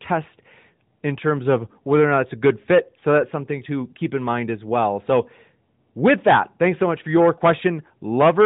test in terms of whether or not it's a good fit. So that's something to keep in mind as well. So with that, thanks so much for your question. Lover